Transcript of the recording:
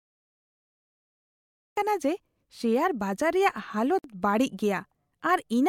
ᱟᱠᱟᱱᱟ ᱡᱮ ᱥᱮᱭᱟᱨ ᱵᱟᱡᱟᱨ ᱨᱮᱭᱟᱜ ᱦᱟᱞᱚᱛ ᱵᱟᱹᱲᱤᱡ ᱜᱮᱭᱟ ᱟᱨ ᱤᱧᱟᱜ